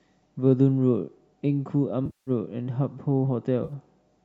Verdun Road Engku Aman Road and Hup Hoe Hotel